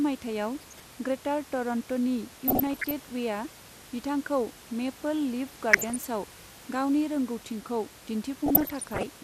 मायथाइयाव, ग्रेटार टरन्ट'नि इउनाइटेड वेआ बिथांखौ मेपोल लीफ गार्डेन्सआव गावनि रोंगौथिखौ दिन्थिफुंनो थाखाय